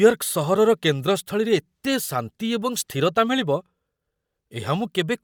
New York ସହରର କେନ୍ଦ୍ରସ୍ଥଳୀରେ ଏତେ ଶାନ୍ତି ଏବଂ ସ୍ଥିରତା ମିଳିବ, ଏହା ମୁଁ କେବେ